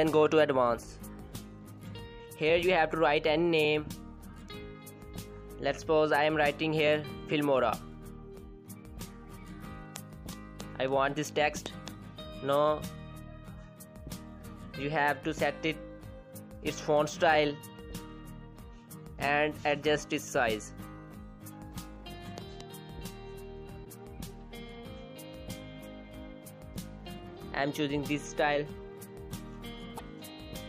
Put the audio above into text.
then go to advanced here you have to write any name let's suppose I am writing here Filmora I want this text no you have to set it its font style and adjust its size. I'm choosing this style